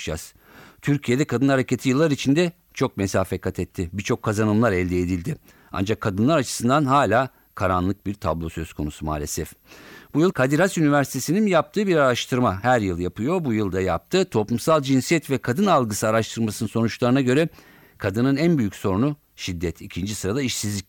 konuşacağız. Türkiye'de kadın hareketi yıllar içinde çok mesafe kat etti. Birçok kazanımlar elde edildi. Ancak kadınlar açısından hala karanlık bir tablo söz konusu maalesef. Bu yıl Kadir Has Üniversitesi'nin yaptığı bir araştırma her yıl yapıyor. Bu yıl da yaptı. Toplumsal cinsiyet ve kadın algısı araştırmasının sonuçlarına göre kadının en büyük sorunu şiddet, ikinci sırada işsizlik